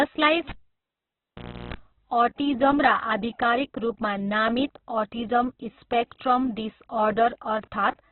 यसलाई अटिजम र आधिकारिक रूपमा नामित अटिजम स्पेक्ट्रम डिसअर्डर अर्थात्